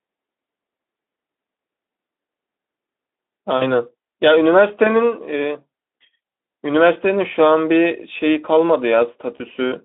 Aynen. Ya üniversitenin e, üniversitenin şu an bir şeyi kalmadı ya statüsü.